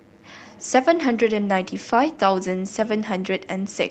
seven hundred ninety five thousand seven hundred and